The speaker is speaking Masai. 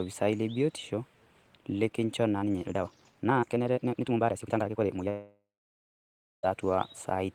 olopisai lebiotisho nikincho naa ninye oldawa. Naa kenare nitum ebaare aasioki tengaraki kore emoyian tiatua esiai